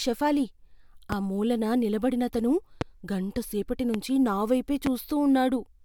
షెఫాలీ, ఆ మూలన నిలబడినతను గంటసేపటి నుంచి నావైపే చూస్తూ ఉన్నాడు.